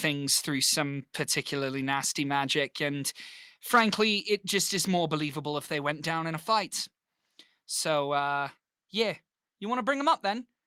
things through some particularly nasty magic. And frankly, it just is more believable if they went down in a fight. So, uh, yeah, you want to bring them up then?